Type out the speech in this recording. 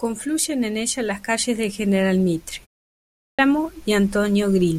Confluyen en ella las calles del General Mitre, Álamo y Antonio Grilo.